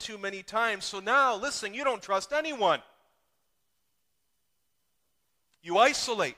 too many times. So now, listen, you don't trust anyone. You isolate.